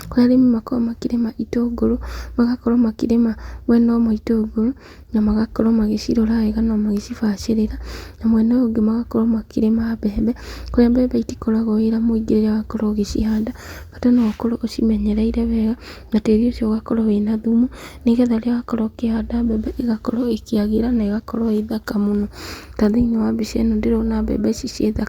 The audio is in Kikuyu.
kũrĩa arĩmi makoragwo makĩrĩma itũngũrũ, magakorwo makĩrĩma mwena ũmwe itũngũrũ, na magakorwo magĩcirora wega na magĩcibacĩrĩra, na mwena ũyũ ũngĩ magakorwo makĩrĩma mbembe, kũrĩa mbembe itikoragwo wĩra mũingĩ rĩrĩa wakorwo ũgĩcihanda, bata no ũkorwo ũcimenyereire wega, na tĩri ũcio ũgakorwo wĩna thumu, nĩgetha rĩrĩa wakorwo ũkĩhanda mbembe ĩgakorwo ĩkĩagĩra na ĩgakorwo ĩ thaka mũno, ta thĩiniĩ wa mbica ĩno ndĩrona mbembe ici ciĩ